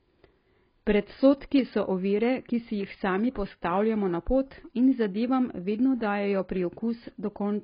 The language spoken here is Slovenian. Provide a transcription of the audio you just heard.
Predsodki so ovire, ki si jih sami postavljamo na pot, in zadevam vedno dajejo priokus